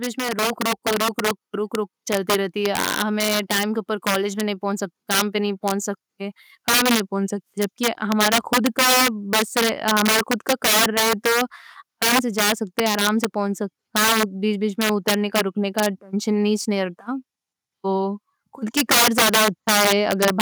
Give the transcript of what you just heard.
بیچ میں رک کے پہنچ رہتے جبکہ ہمارا خود کا کار رہے تو آرام سے جا سکتے، آرام سے پہنچ سکتے۔ کہاں بس میں اترنے کا رکنے کا ٹینشن تو کل کی کار زیادہ ہوتا ہے اگر